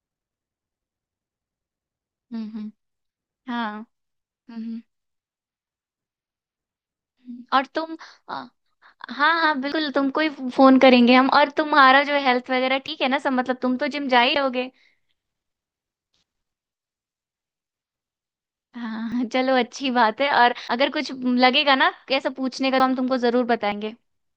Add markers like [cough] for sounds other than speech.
हम्म हम्म हाँ हम्म हम्म। और तुम अ, हाँ हाँ बिल्कुल तुमको ही फोन करेंगे हम और तुम्हारा जो हेल्थ वगैरह ठीक है ना सब मतलब तुम तो जिम जा ही रहोगे हाँ [laughs] चलो अच्छी बात है और अगर कुछ लगेगा ना कैसा पूछने का हम तुमको जरूर बताएंगे